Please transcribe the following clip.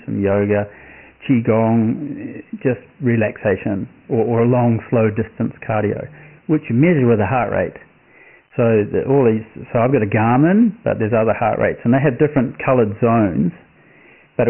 some yoga, qigong, just relaxation or, or a long, slow distance cardio, which you measure with a heart rate. So the, all these, so I've got a Garmin, but there's other heart rates, and they have different coloured zones. But